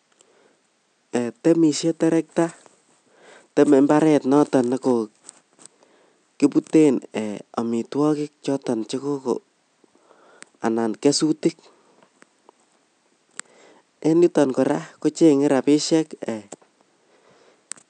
ee temishe terekta teme imbaret noton nekokibuten omitwogik choton chekoko anan kesutik en niton koraa kochenge fabishek